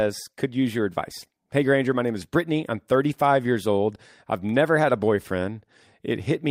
says, could use your advice. Hey, Granger, my name is Brittany. I'm 35 years old. I've never had a boyfriend. It hit me